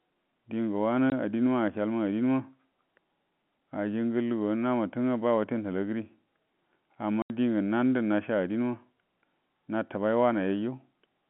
diengə wanə adinma acəal, adinma ajingə huguwa namatungwə ba wate nahala gərie, amma diengə nandə nasha adinma natə bay wanayyayu